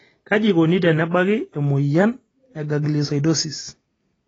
Kaji eikoni tenebaki emoyian e gangliosidosis?